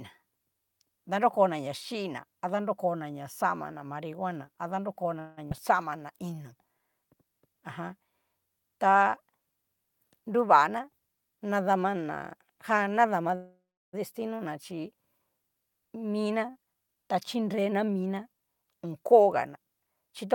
danrokona na xhina ha danrokona na xamana marihuana, ha danrokona xamana ino'o, ajan ta nruvana nadamana jan nadama destino ná, chi mina gta chinrena mina ho kogana chi